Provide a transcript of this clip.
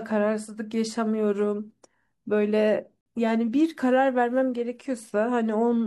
kararsızlık yaşamıyorum. Böyle yani bir karar vermem gerekiyorsa hani 10-15